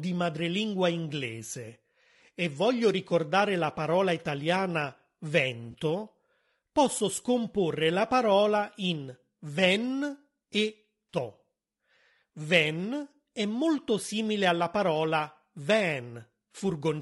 di madrelingua inglese e voglio ricordare la parola italiana vento, posso scomporre la parola in ven e to. Ven è molto simile alla parola van,